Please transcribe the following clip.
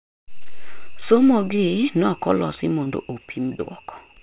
somo gi nokolosi mondo opim duoko